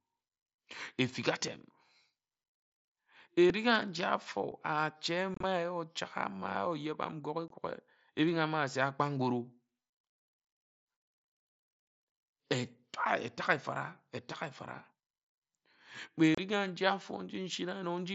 éfik atem eringha njae áfo ache ma ochángha ma oyeba goghe goghe ebin̄ áma akpań-aguru etak efara étak efara kpe eringh nje áfo nji echira ano nji